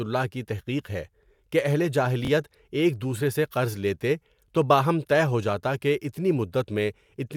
کی تحقیق ہے کہ اہل جاہلیت ایک دوسرے سے قرض لیتے تو باہم طے ہوجاتا کہ اتنی مدت میں اتنی